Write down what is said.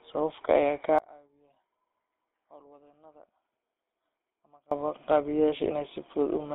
safafka ayaa ka qabanqaabiyeyaasha inay si fudud u